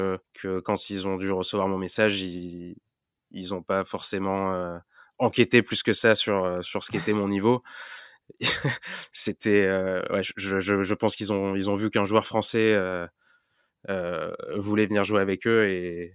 que quand ils ont dû recevoir mon message, ils n'ont pas forcément enquêter plus que ça sur, sur ce qu'était mon niveau. C'était, je, pense qu'ils ont, ils ont vu qu'un joueur français voulait venir jouer avec eux et,